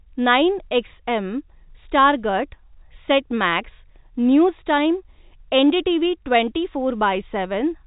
Nine XM., star गट, set max, news time, NDTV. Twenty four by seven